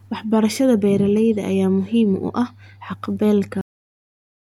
Waxbarashada beeralayda ayaa muhiim u ah haqab-beelka